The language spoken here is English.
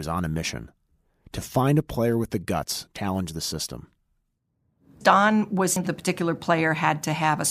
was on a mission to find a player with the guts to challenge the system. Don was saying the particular player had to have a